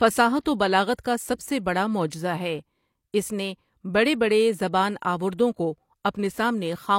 فصاحت و بلاغت کا سب سے بڑا معجزہ ہے اس نے بڑے بڑے زبان آوردوں کو اپنے سامنے